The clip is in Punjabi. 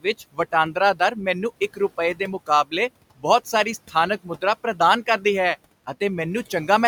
ਵਿੱਚ ਵਟਾਂਦਰਾ ਦਰ ਮੈਨੂੰ ਇੱਕ ਰੁਪਏ ਦੇ ਮੁਕਾਬਲੇ ਬਹੁਤ ਸਾਰੀ ਸਥਾਨਕ ਮੁਦਰਾ ਪ੍ਰਦਾਨ ਕਰਦੀ ਹੈ ਅਤੇ ਮੈਨੂੰ ਚੰਗਾ